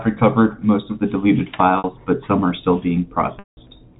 recovered most of the deleted files, but some are still being processed.